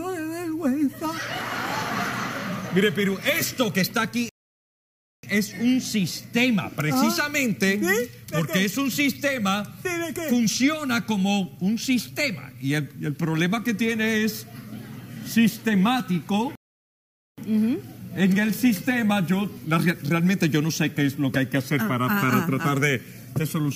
de vergüenza. Mire, Perú, esto que está aquí es un sistema, ah, precisamente porque es un sistema, funciona como un sistema. Y el, problema que tiene es sistemático. En el sistema, yo realmente yo no sé qué es lo que hay que hacer ah, para, ah, tratar de, solucionar